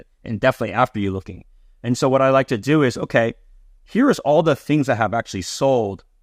and definitely after you looking. And so what I like to do is, okay, here is all the things that have actually sold